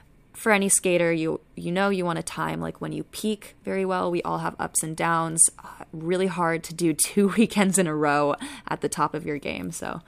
for any skater, you you know you want to time like when you peak very well. We all have ups and downs. Uh, really hard to do two weekends in a row at the top of your game. So